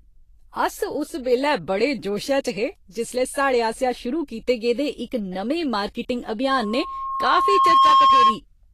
अस उस बेल्लै बड़े जोशै च हे जिसलै साढ़े आसेआ शुरू कीते गेदे इक नमें मार्केटिंग अभियान ने काफी चर्चा कठेरी।